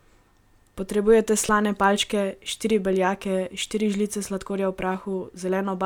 Potrebujete slane palčke, štiri beljake, štiri žlice sladkorja v prahu, zeleno